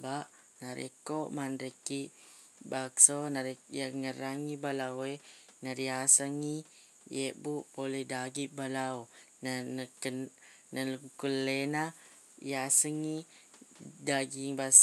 narekko manre kiq bakso narek- yangngaerangngi balao e nariyasengngi yebbu pole dagi balao na- nekke- nengkullena yasengngi daging basso